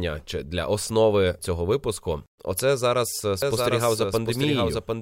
чи для основи цього випуску. Оце зараз е, спостерігав за пандемією